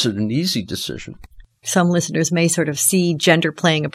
it an easy decision? Some listeners may sort of see gender playing a